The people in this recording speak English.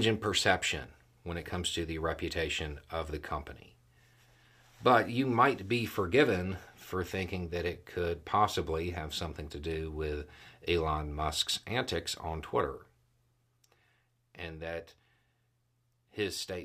in perception when it comes to the reputation of the company. But you might be forgiven for thinking that it could possibly have something to do with Elon Musk's antics on Twitter. And that his